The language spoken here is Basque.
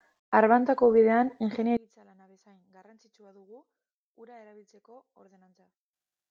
Arbantako ubidean ingeniaritza lana bezain garrantzitsua dugu ura erabiltzeko ordenantza.